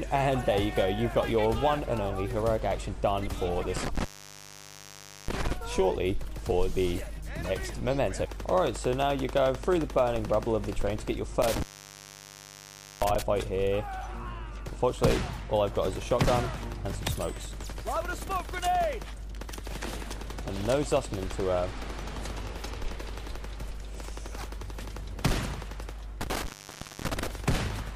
and there you go. You've got your one and only heroic action done for this shortly for the next memento. Alright, so now you're going through the burning rubble of the train to get your third firefight here Unfortunately, all I've got is a shotgun and some smokes. a smoke grenade? And no Zussman to uh,